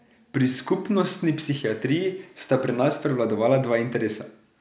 Pri skupnostni psihiatriji sta pri nas prevladovala dva interesa.